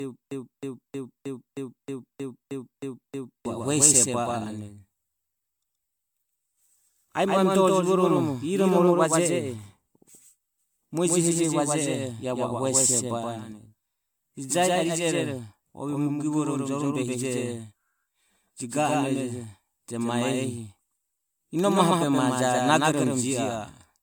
va o hue sise bae anue aemo aemo dore juvoromo iromorove vaje oho mue jehojeho vaeje oho iae va o hue sise bae anue rohu jahi arije ero ove mugivoro jorumo behe hije oho je ga anuejo je ma ehi inomo aho o behe ja nagoromo jio a e.